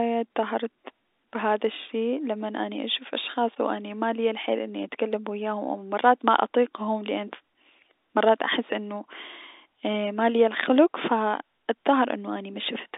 هواية تضاهرت بهذا الشي لمن اني اشوف اشخاص و ما ليا الحيل اني اتكلم وياهم او مرات ما اطيقهم مرات احس انو ما ليا الخلك فأتضاهر انو اني مشفتهم.